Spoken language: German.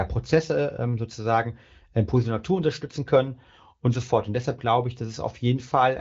Prozesse ähm, sozusagen ähm, positive Natur unterstützen können und so fort. Und deshalb glaube ich, dass es auf jeden Fall